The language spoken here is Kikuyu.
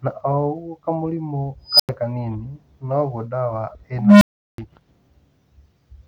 na o ũrĩa kamũrimũ kanini, noguo ndawa